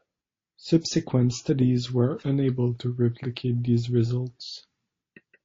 Subsequent studies were unable to replicate these results.